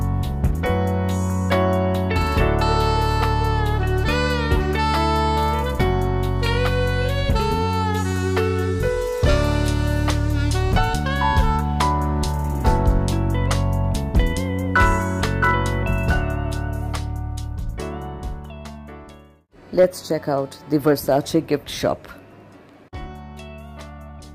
let's check out the Versace gift shop.